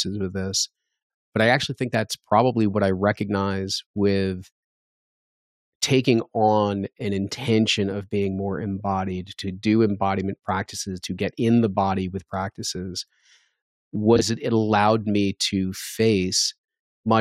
with this but i actually think that's probably what i recognize with taking on an intention of being more embodied to do embodiment practices to get in the body with practices was it, it allowed me to face much